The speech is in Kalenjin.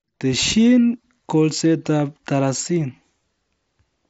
Tesyi kolsetab tarasin